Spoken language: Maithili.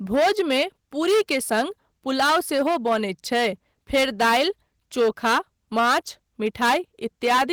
भोजमे पूरी के सङ्ग पुलाव सेहो बनैत छै, फेर दालि, चोखा, माछ, मिठाइ इत्यादि